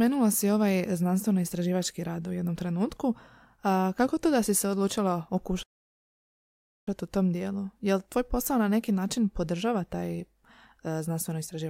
spomenula si ovaj znanstveno-istraživački rad u jednom trenutku. kako to da si se odlučila okušati u tom dijelu? Jel tvoj posao na neki način podržava taj E, znanstveno-istraživački